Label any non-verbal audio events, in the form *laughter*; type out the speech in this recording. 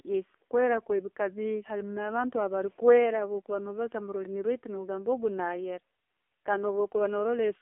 *hesitation* kwela kwabika bingi, haroho na'bantu abali kwera no'baaza muruliimu rwaitu no'gamba ogwo nayera kandi bwokuba no'rora